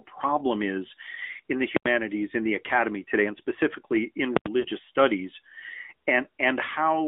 problem is in the humanities, in the academy today, and specifically in religious studies, and and how